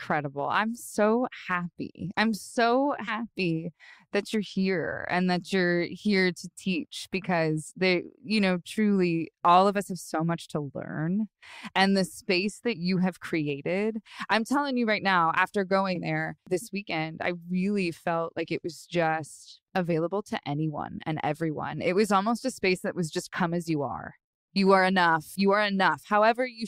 incredible. I'm so happy. I'm so happy that you're here and that you're here to teach because they, you know, truly all of us have so much to learn. And the space that you have created, I'm telling you right now, after going there this weekend, I really felt like it was just available to anyone and everyone. It was almost a space that was just come as you are. You are enough. You are enough. However, you